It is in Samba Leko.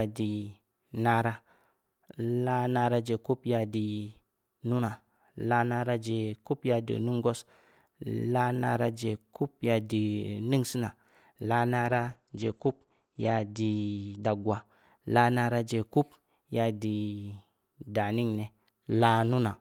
di naraa, laa naraa je kub ya di nunaa, laa naraa je kub ya di nungwas, laa naraa je kub ya di ningsiina, laa naraa je kub ya di daggwaa, laa naraa je kub ya di daningne, laa nunaa.